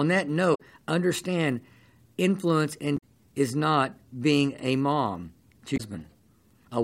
that note, understand influence and is not being a mom to husband. A